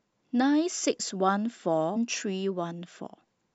nine six one four three one four